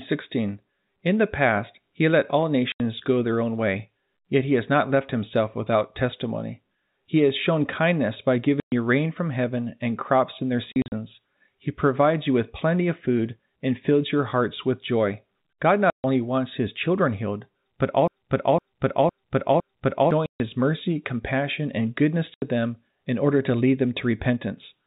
14:16 In the past he let all nations go their own way, yet he has not left himself without testimony. He has shown kindness by giving you rain from heaven and crops in their seasons. He provides you with plenty of food and fills your hearts with joy. God not only wants his children healed, but also showing his mercy, compassion, and goodness to them in order to lead them to repentance.